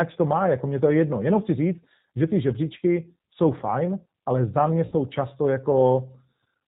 ať to má, jako mě to je jedno. Jenom chci říct, že ty žebříčky jsou fajn, ale za mě jsou často jako,